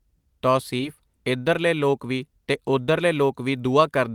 ਤੌਸੀਫ਼ ਇਧਰਲੇ ਲੋਕ ਵੀ ਤੇ ਓਧਰਲੇ ਲੋਕ ਵੀ ਦੁਆ ਕਰਦੇ